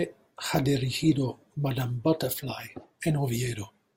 ha dirigido Madama Butterfly en Oviedo.